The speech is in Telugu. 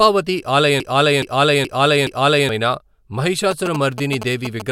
చంపావతి ఆలయంలో అవతారమైన మహిషాసురమర్దిని దేవి